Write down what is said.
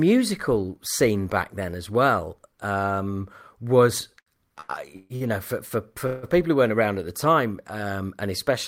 musical scene back then as well um, was uh, you know for, for for people who weren't around at the time um, and especially